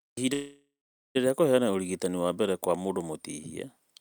Ihinda rĩa kũheana ũrigitani wa mbere kwa mũndũ mũtihie,